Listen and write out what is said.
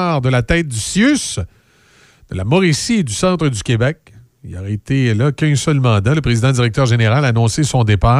de la tête du CIUS, de la Mauricie et du centre du Québec. Il a été là qu'un seul mandat. Le président directeur général a annoncé son départ